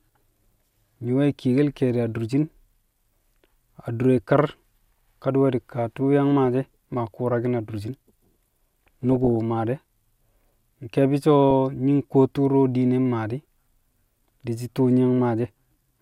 Nyi̱ wẹ kiyekel ke̱e̱di̱ adurshin adure kar kadi̱we̱di̱ kaa tu̱u̱ yang maashi̱ e̱, maa ku̱u̱raki̱n adurshin nyu̱ku̱ mi̱ maa de̱, nke̱e̱bi̱ so̱ nyi̱ kuwo tu̱u̱ du̱ro̱ diine mmaa dẹ, di̱shi̱ tu̱u̱ nyi̱ yang maashi̱ e̱,